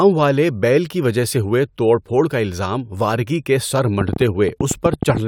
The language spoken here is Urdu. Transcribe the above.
والے بیل کی وجہ سے ہوئے توڑ پھوڑ کا الزام وارکی کے سر منڈھتے ہوئے اس پر چڑھنے